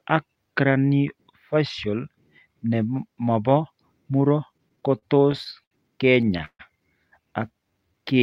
ak craniofacial ne mopo muro ko tos kenyaa ak